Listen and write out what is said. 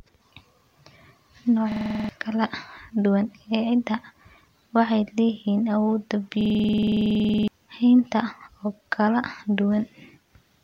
Noocyada kala duwan ee ciidda waxay leeyihiin awood biyo haynta oo kala duwan.